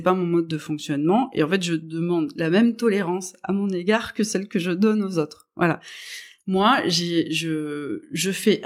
pas mon mode de fonctionnement. Et en fait, je demande la même tolérance à mon égard que celle que je donne aux autres. Voilà. Moi, je, je fais